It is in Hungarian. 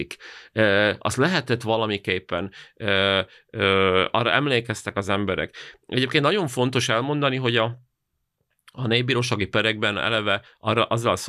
Az lehetett valamiképpen, arra emlékeztek az emberek. Egyébként nagyon fontos elmondani, hogy a, a népbírósági perekben eleve arra, azzal